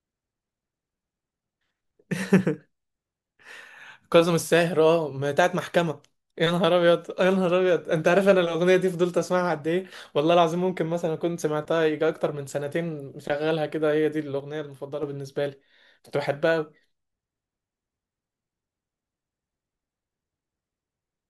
كاظم الساهر اه ما هي بتاعت محكمة يا نهار ابيض يا نهار ابيض انت عارف انا الاغنية دي فضلت اسمعها قد ايه والله العظيم ممكن مثلا كنت سمعتها يجي اكتر من سنتين مشغلها كده هي دي الاغنية المفضلة بالنسبة لي كنت بحبها أوي.